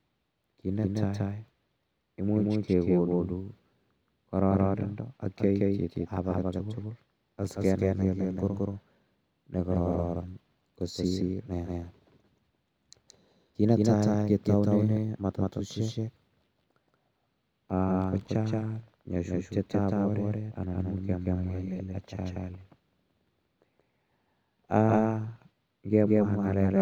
kit ne tai imuch kekonu kararanindo ak yaityet ap age tugul asikenai kele ngoro ne kararan kosir ne ya. Kiit ne tai ketaune matatushek, ko chang' nyasutiet ap oret, imuch kemwa kele (ajali). Ngemwa ng'alek